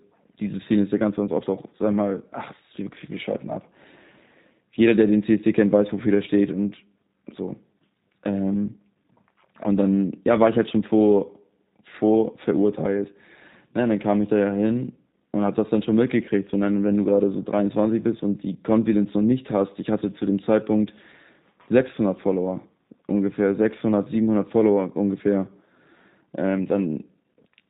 diese Szene ist ja ganz, ganz oft auch, sag mal, ach, wir, wir schweifen ab. Jeder, der den CSD kennt, weiß, wofür der steht und so. Ähm, und dann ja, war ich halt schon vor, vor verurteilt. Ne, dann kam ich da ja hin und habe das dann schon mitgekriegt. Und dann, wenn du gerade so 23 bist und die Confidence noch nicht hast, ich hatte zu dem Zeitpunkt 600 Follower ungefähr, 600, 700 Follower ungefähr, ähm, dann